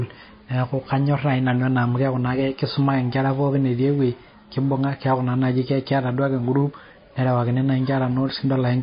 neeku kaanyor naai nanu ena amu keeku kisuma ake nkera pookin etii ewuei. kibung'a keeku keeta ake e group nerewakini naaji nkera notes idol ake